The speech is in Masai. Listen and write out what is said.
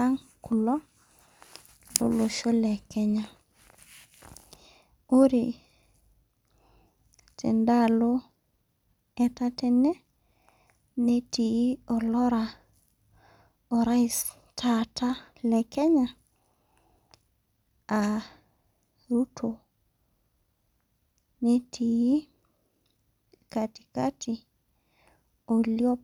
lang' kulo lolosho le Kenya. Ore tendaalo e tatane, netii olara orais taata le Kenya aa Ruto, netii katikati ole